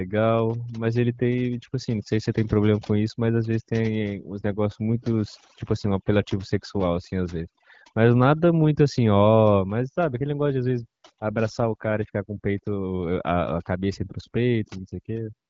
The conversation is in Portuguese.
legal, mas ele tem, tipo assim, não sei se você tem problema com isso, mas às vezes tem uns negócios muito, tipo assim, um apelativo sexual, assim, às vezes. Mas nada muito assim, ó, mas sabe, aquele negócio de às vezes abraçar o cara e ficar com o peito, a, a cabeça entre os peitos, não sei o quê.